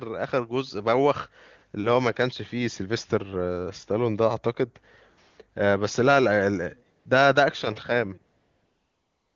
اخر جزء بوخ اللي هو ما كانش فيه سيلفستر آه، ستالون ده اعتقد آه بس لا لا ال- ده ده اكشن خام